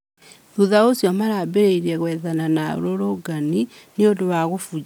Thũtha ũcĩo marambirĩĩrĩe gwethana na arũrũngani nĩundũ wa kũbũnja